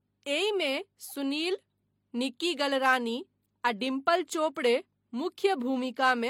एहिमे सुनील, निक्की गलरानी आ डिम्पल चोपड़े मुख्य भूमिकामे